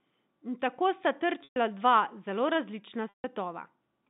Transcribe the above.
In tako sta trčila dva zelo različna svetova.